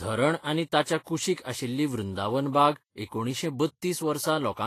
धरण आनी ताच्या कुशीक आशिल्ली वृंदावन बाग एकुणीशें बत्तीस वर्सा